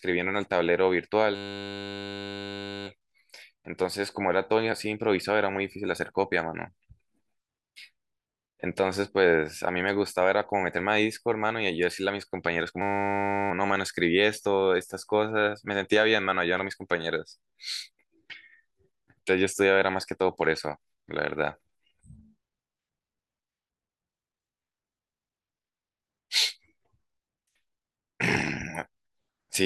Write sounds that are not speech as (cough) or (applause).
escribiendo en el tablero virtual. Entonces, como era todo así improvisado, era muy difícil hacer copia, mano. Entonces, pues a mí me gustaba, era como meterme a disco, hermano, y yo decirle a mis compañeros, como, no, mano, escribí esto, estas cosas. Me sentía bien, mano, ayudando a mis compañeros. Entonces, yo estudiaba era más que todo por eso, la verdad. (clears throat) Sí,